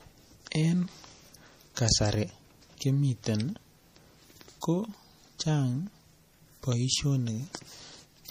En kasari kimiten ko chang' boishonik